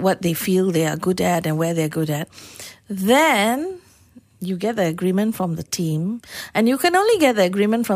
what they feel they are good at and where they're good at. Then you get the agreement from the team and you can only get the agreement from